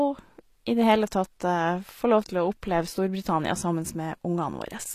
Og i det hele tatt få lov til å oppleve Storbritannia sammen med ungene våre.